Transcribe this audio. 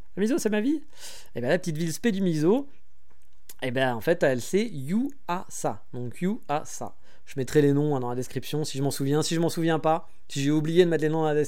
Le Miso, c'est ma vie. Et eh bien, la petite ville spé du Miso, et eh bien, en fait, elle, c'est Yu-A-Sa. Donc, Yu-A-Sa. Je mettrai les noms hein, dans la description si je m'en souviens. Si je m'en souviens pas, si j'ai oublié de mettre les noms dans la